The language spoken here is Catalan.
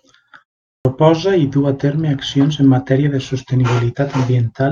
Proposa i duu a terme accions en matèria de sostenibilitat ambiental